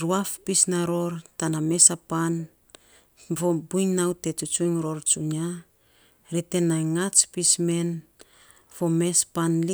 ruat pis ror tana mes a pan fo buiny nau te tsutsun ror tsunia ri te nainy nagats pis men fo mes pan